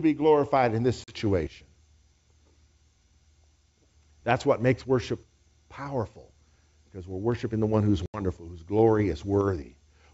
be glorified in this situation. That's what makes worship powerful because we're worshiping the one who's wonderful, whose glory is worthy.